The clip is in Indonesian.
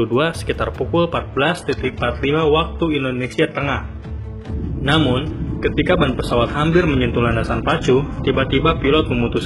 sekitar pukul 14.45 waktu Indonesia Tengah. Namun, ketika ban pesawat hampir menyentuh landasan pacu, tiba-tiba pilot memutuskan